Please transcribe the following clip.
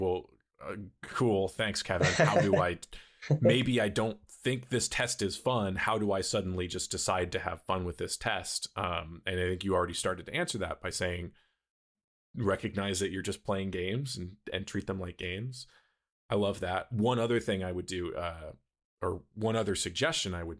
Well, uh, cool. Thanks, Kevin. How do I? maybe I don't think this test is fun. How do I suddenly just decide to have fun with this test? Um, and I think you already started to answer that by saying recognize that you're just playing games and, and treat them like games. I love that. One other thing I would do, uh, or one other suggestion I would